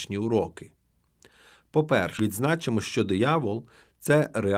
уроки. По-перше, відзначимо, що диявол це